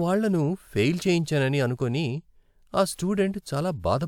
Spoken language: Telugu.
వాళ్ళను ఫెయిల్ చేయించానని అనుకొని ఆ స్టూడెంట్ చాలా